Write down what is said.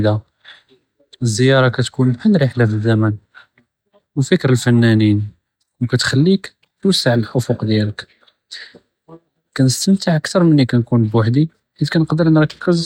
אלזיארה כתכון בחאל רח'לה פי א־לזמן אוא פכר אלפנאנין، אוא כאתכליכ תוסע אלאפק דיאלק، כנסתמתע כתר מאילי כאןכון בוחדי חית כאןקדּר נרכז